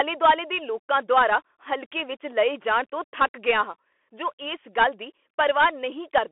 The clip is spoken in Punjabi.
ਆਲੇ ਦੁਆਲੇ ਦੇ ਲੋਕਾਂ ਦੁਆਰਾ ਹਲਕੇ ਵਿਚ ਲਏ ਜਾਣ ਤੋਂ ਥੱਕ ਗਿਆ ਹਾਂ ਜੋ ਇਸ ਗੱਲ ਦੀ ਪਰਵਾਹ ਨਹੀਂ ਕਰਦੇ